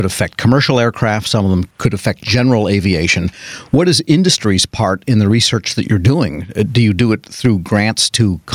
affect commercial aircraft, some of them could affect general aviation. What is industry's part in the research that you're doing? Do you do it through grants to